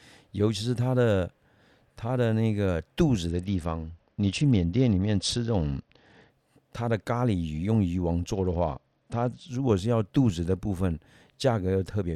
尤其是它的它的那个肚子的地方，你去缅甸里面吃这种它的咖喱鱼用鱼王做的话，它如果是要肚子的部分。价格又特别